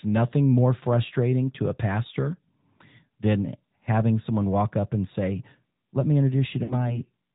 nothing more frustrating to a pastor than having someone walk up and say, "Let me introduce you to